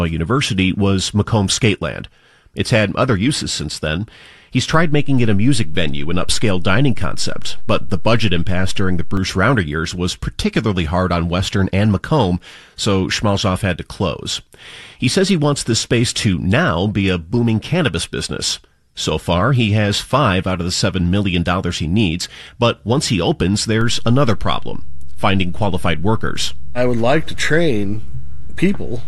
University, was Macomb Skateland. It's had other uses since then. He's tried making it a music venue, an upscale dining concept, but the budget impasse during the Bruce Rauner years was particularly hard on Western and Macomb, so Schmalzoff had to close. He says he wants this space to now be a booming cannabis business. So far, he has five out of the $7 million he needs, but once he opens, there's another problem finding qualified workers. I would like to train people